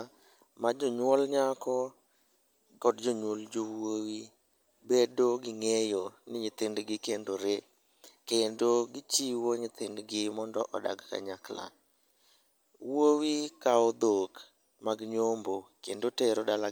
ma jonyuol nyako kod jonyuol jowuoyi bedo gi ng'eyo ni nyithindgi kendore. Kendo gichiwo nyithindgi mondo odag kanyakla. Wuowi kawo dhok mag nyombo kendo tero dalagi